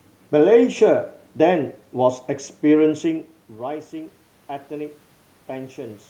Malaysia then was experiencing rising ethnic tensions